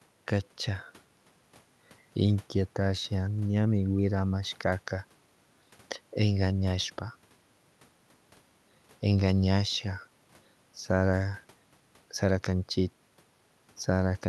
kacha inquietasha ñañi wiramashkaka enkañashpa enkañasha sara sara kanchit sara